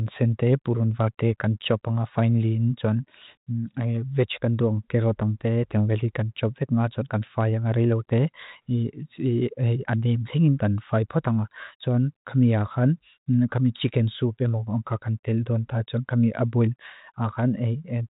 sente, puron varte, kan txop anga fain lin. Txuan i vej kandu ang kerotang te, teng veli kan txop vek nga, txon kan faya nga rilau te. I adim singin kan fay pota nga. Txuan kami ahan, kami chicken soup emo ka kandela dun. Ta txuan kami abuin ahan, eh